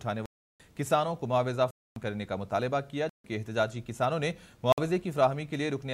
उठाने किसानों को मुआवजा करने का मुतालबा किया जबकि एहतजाजी किसानों ने मुआवजे की फ्राहमी के लिए रुकने